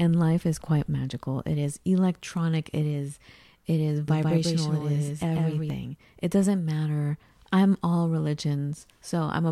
and life is quite magical it is electronic it is it is vibrational it is everything it doesn't matter i'm all religions so i'm